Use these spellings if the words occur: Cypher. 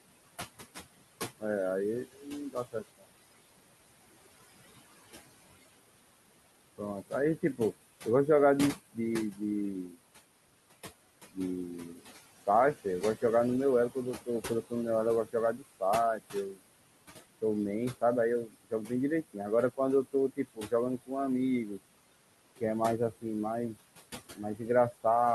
É, aí não dá certo, não. Pronto. Aí, tipo, eu gosto de jogar de, de, de, de Cypher. Eu gosto de jogar no meu elo. Quando eu tô, quando eu tô no meu elo, eu gosto de jogar de Cypher. Eu sou main, sabe? Aí eu jogo bem direitinho. Agora, quando eu tô, tipo, jogando com amigos, que é mais assim, mais, mais engraçado,